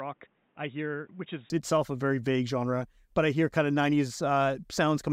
rock. I hear, which is itself a very vague genre but I hear kind of 90s uh, sounds coming